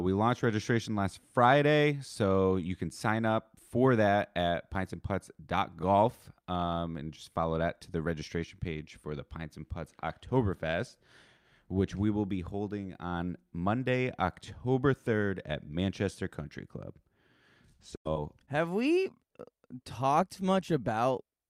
we launched registration last Friday. So you can sign up for that at pintsandputts.golf um, and just follow that to the registration page for the Pints and Putts Oktoberfest, which we will be holding on Monday, October 3rd at Manchester Country Club. So, have we uh, talked much about